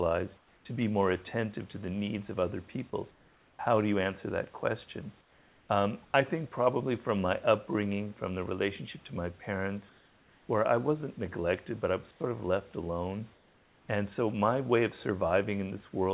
to be more attentive to the needs of other people? How do you answer that question? Um, I think probably from my upbringing, from the relationship to my parents, where I wasn't neglected, but I was sort of left alone. And so my way of surviving in this world